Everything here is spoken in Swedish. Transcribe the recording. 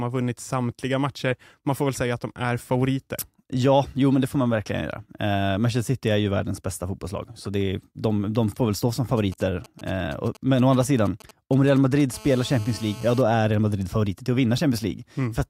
har vunnit samtliga matcher. Man får väl säga att de är favoriter. Ja, jo men det får man verkligen göra. Eh, Manchester City är ju världens bästa fotbollslag, så det är, de, de får väl stå som favoriter. Eh, och, men å andra sidan, om Real Madrid spelar Champions League, ja då är Real Madrid favoriter till att vinna Champions League. Mm. För